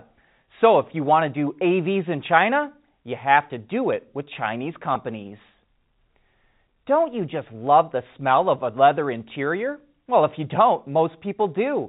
So, if you want to do AVs in China, you have to do it with Chinese companies. Don't you just love the smell of a leather interior? Well, if you don't, most people do.